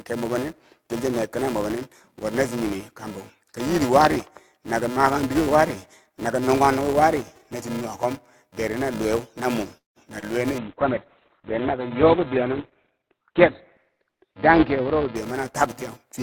kebmwebonin Kilchi ne kinab mwebo nin, bori nachi nyemi kambo kayitiwari na kom ma kan dikero wari naka nunkan nunghi wari, nachi nuwa kom beri na luweu na mum na luweu na yi kwamer beri na koyo bibiyo nin ker danke woro bibiyo mani tabtiya